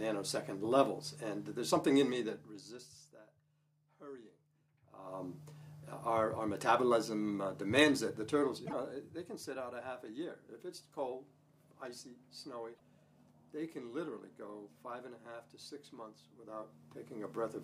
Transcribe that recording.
nanosecond levels. And there's something in me that resists that hurrying. Um, our, our metabolism uh, demands it. The turtles, you know, they can sit out a half a year. If it's cold, icy, snowy, they can literally go five and a half to six months without taking a breath of